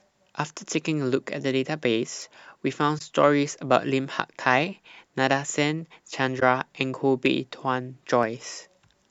after taking A Look At The Database We found stories about Lim Hak Tai Nadasen Chandra and Koh Bee Tuan Joyce